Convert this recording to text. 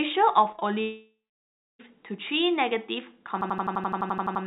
ratio of only to three negative